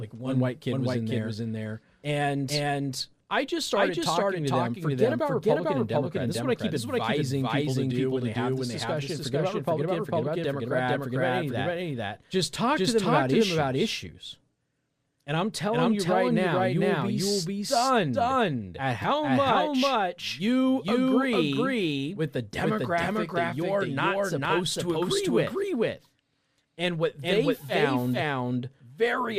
like one one white kid was in there, and I just started talking to them. Forget about Republican and Democrat. This is what I keep advising people to do when they have this discussion. Forget about Republican. Forget about Democrat. Forget about any of that. Just talk to them about issues. And I'm telling you right now, you will be stunned at how much you agree with the demographic that you're not supposed to agree with and what they found